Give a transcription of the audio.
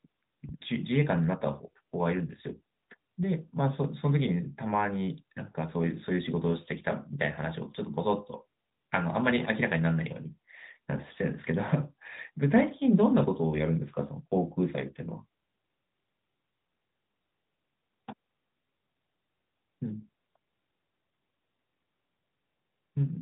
じ自衛官になった子がいるんですよ。で、まあ、そ、その時にたまになんかそういう、そういう仕事をしてきたみたいな話をちょっとぼそっと、あの、あんまり明らかにならないようにあのしてるんですけど、具体的にどんなことをやるんですか、その航空祭っていうのは。うん、うん、